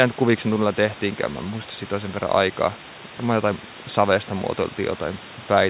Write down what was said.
nyt kuviksen tunnilla tehtiinkään, mä muista sitä sen verran aikaa – varmaan jotain savesta muotoiltiin jotain päitä